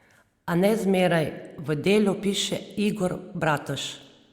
A ne zmeraj, v Delu piše Igor Bratož.